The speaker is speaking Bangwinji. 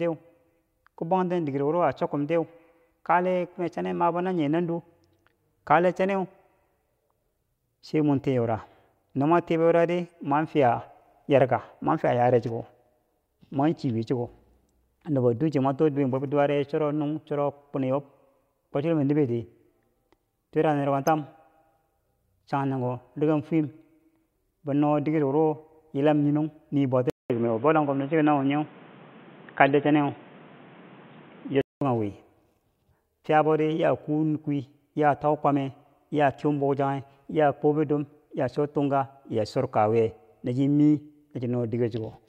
kom ma dikerowo achokomtiye kale kime chaneu mabo na nyim naduwe kale chaneu sai mo tii yora no motibo yorari mofiya yarka mo fiya yare chiko mo chiweye chiko nubo duche mwa to duwen bwebi duware choro nuung choro kwini yob choro kwob chilom boo nibe di twira nerakon tam changchanko rega fuyem bou no dikero wuro yilam nyinong nibwatiye leh kime wo boulangkom ti choko nawo nyeu kaldo chaneu chiya chorkang wi fiya be yari a kukwi fiya ya tau kwame ya kuu bidom ya ku bucchanghe ya chor kawuye ya chob tunga na chomiye na cho no diger chiko.